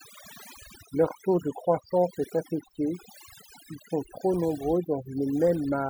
Leur taux de croissance est affecté s’ils sont trop nombreux dans une même mare.